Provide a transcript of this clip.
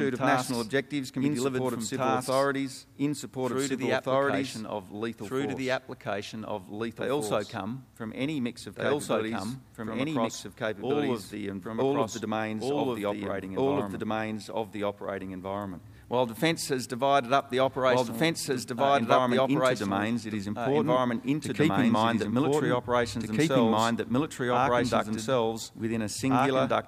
of national objectives can be delivered from tasks in support of civil authorities through to the application of lethal force. They also come from any mix of capabilities from across all of the, all of the domains of the operating environment. While Defence has divided up the operational uh, environment into domains, it is important to keep in mind that military operations themselves are conducted